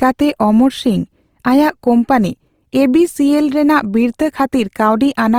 ᱜᱟᱛᱮ ᱚᱢᱚᱨ ᱥᱤᱝ ᱟᱭᱟᱜ company ABCL ᱨᱮᱱᱟ ᱵᱤᱨᱛᱷᱟᱹ ᱠᱷᱟᱛᱤᱨ ᱠᱟᱹᱣᱰᱤ ᱟᱱᱟᱴ